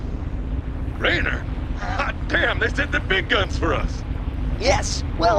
Raynor, Hot damn, they sent the big guns for us. Yes, well,